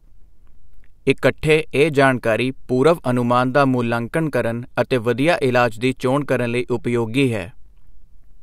ਇਕੱਠੇ, ਇਹ ਜਾਣਕਾਰੀ ਪੂਰਵ ਅਨੁਮਾਨ ਦਾ ਮੁਲਾਂਕਣ ਕਰਨ ਅਤੇ ਵਧੀਆ ਇਲਾਜ ਦੀ ਚੋਣ ਕਰਨ ਲਈ ਉਪਯੋਗੀ ਹੈ।